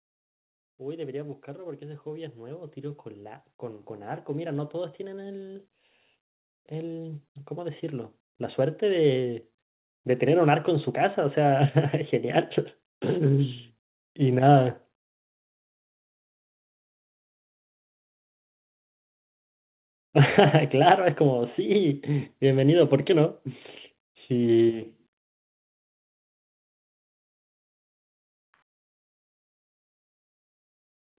Uy, debería buscarlo porque ese hobby es nuevo, tiro con, la, con, con arco. Mira, no todos tienen el, el, ¿cómo decirlo? La suerte de, de tener un arco en su casa, o sea, genial. Y nada, claro, es como, sí, bienvenido, ¿por qué no? Y